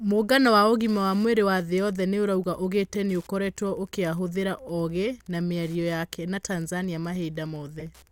Mũngano wa ũgima wa mwĩrĩ wa thĩ yothe nĩ urauga ugĩte nĩũkoretwo ũkĩahũthĩra ogĩ a mĩario yake na Tanzania mahinda mothe.